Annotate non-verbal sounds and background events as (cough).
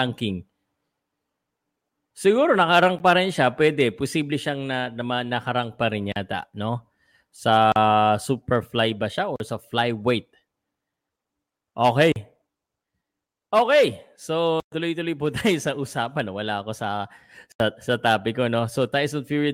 ranking? Siguro nakarang pa rin siya, pwede. Posible siyang na, naman nakarang pa rin yata, no? Sa superfly ba siya or sa flyweight? Okay. Okay, so tuloy-tuloy po (laughs) tayo sa usapan. Wala ako sa, sa, sa topic ko. No? So Tyson Fury,